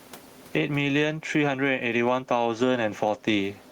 eight million three hundred eighty one thousand and forty